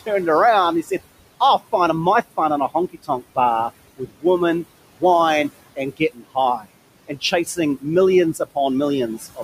turned around. He said, I'll find my fun in a honky tonk bar with women, wine, and getting high and chasing millions upon millions of